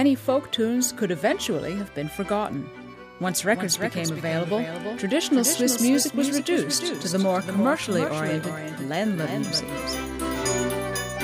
many folk tunes could eventually have been forgotten. Once records became available, traditional Swiss music was reduced to the more commercially oriented Ländler music.